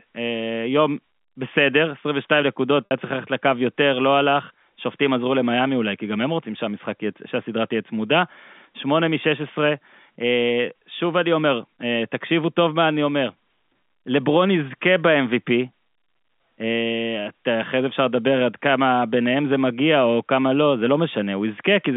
יום בסדר, 22 נקודות, היה צריך ללכת לקו יותר, לא הלך. שופטים עזרו למיאמי אולי, כי גם הם רוצים שהמשחק, שהסדרה תהיה צמודה. 8 מ-16, אה, שוב אני אומר, אה, תקשיבו טוב מה אני אומר. לברון יזכה ב-MVP, אה, אחרי זה אפשר לדבר עד כמה ביניהם זה מגיע או כמה לא, זה לא משנה, הוא יזכה, כי זה